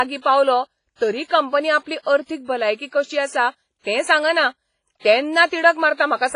लागीं पावलो तरी कंपनी आपली अर्थीक भलायकी कशी आसा तें सांगना तेन्ना तिडक मारता म्हाका